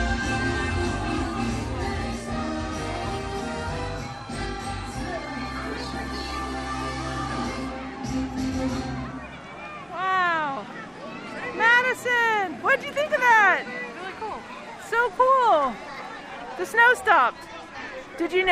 so cool. The snow stopped. Did you